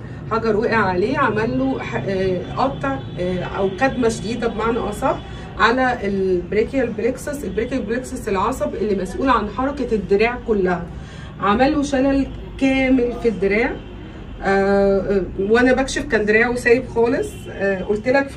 حجر وقع عليه عمل له آه، قطع آه، او كدمه شديده بمعنى اصح على البريكير بريكسس البريكير بريكسس العصب اللي مسؤول عن حركه الدراع كلها عمل له شلل كامل في الدراع آه،, آه وانا بكشف كان دراعه سايب خالص آه قلت لك في